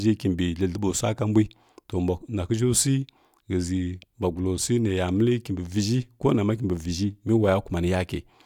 ʒhə kimbi lə ləɓusua kambui to nahəʒhə sui shəʒi bagulasui naya mbli kimbi viʒhi konama kimbi viʒhə me waya kumani yake